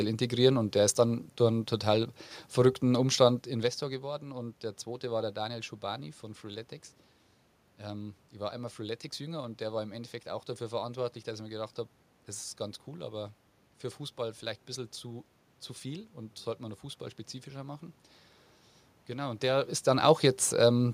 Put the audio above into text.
integrieren. Und der ist dann durch einen total verrückten Umstand Investor geworden. Und der zweite war der Daniel Schubani von Freeletics. Ähm, ich war einmal Freeletics-Jünger und der war im Endeffekt auch dafür verantwortlich, dass ich mir gedacht habe, das ist ganz cool, aber für Fußball vielleicht ein bisschen zu, zu viel und sollte man Fußball spezifischer machen. Genau, und der ist dann auch jetzt ähm,